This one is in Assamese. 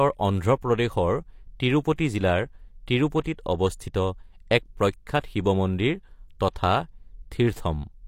অন্ধ্ৰ প্ৰদেশৰ তিৰুপতি জিলাৰ তিৰুপতিত অৱস্থিত এক প্ৰখ্যাত শৈৱ মন্দিৰ তথা থিৰথম।